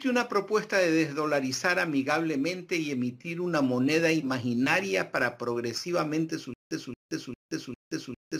una propuesta de desdolarizar amigablemente y emitir una moneda imaginaria para progresivamente